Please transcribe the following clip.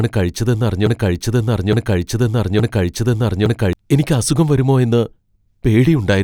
എനിക്ക് അസുഖം വരുമോ എന്ന് പേടിയുണ്ടായിരുന്നു.